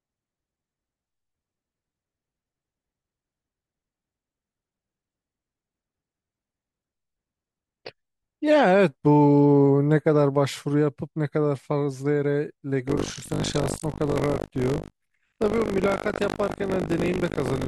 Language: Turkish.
Ya evet bu ne kadar başvuru yapıp ne kadar fazla yereyle görüşürsen şansın o kadar artıyor. Tabii bu mülakat yaparken hani deneyim de kazanıyorsun.